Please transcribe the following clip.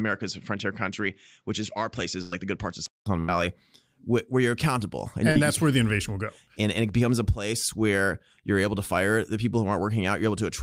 America, a frontier country, which is our places like the good parts of Silicon Valley where you're accountable. And, and you, that's where the innovation will go. And, and it becomes a place where you're able to fire the people who aren't working out. You're able to